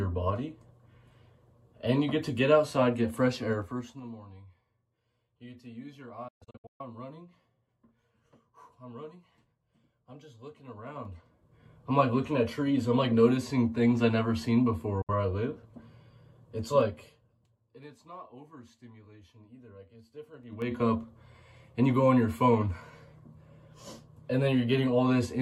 your body and you get to get outside, get fresh air first in the morning. You get to use your eyes. Like while I'm running, I'm running, I'm just looking around. I'm like looking at trees. I'm like noticing things I never seen before where I live. It's like, and it's not overstimulation either. Like it's different if you wake up and you go on your phone and then you're getting all this